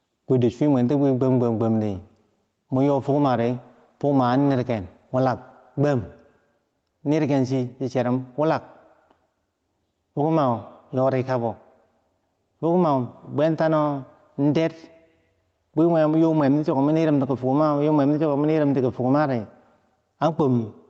kuwerdo swi mwunti bwi gwam gwam gwam di mun yo fomari fukma nereken wulak gwam, nirken chi chicherum wulag mukima yorikabo mukima bwentano in der bwemoh mun yue mwam ti chiko mun nirim ti ki fugmari, an kwam